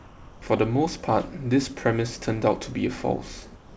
for the most part this premise turned out to be a false